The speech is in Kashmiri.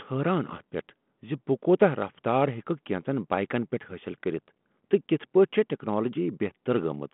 حیران اتھ پیٹھ ز بہٕ کوتاہ رفتارٕ ہیکہٕ کینژن بایکن پیٹھ حٲصل کٔرتھ تہٕ کتھ پٲٹھۍ چھےٚ ٹیکنالوجی بہتر گٔمٕژ۔